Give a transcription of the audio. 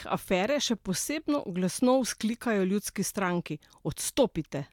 afere še posebno glasno vzklikajo Ljudski stranki: "Odstopite!